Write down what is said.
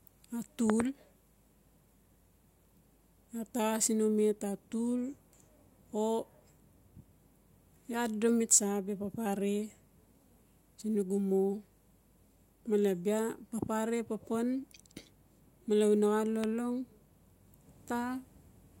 atul. Iaa taxa siin no met atul o iaa adodomi tsa bia papare siin nugu mo male bia papare papan male una xa lolong ta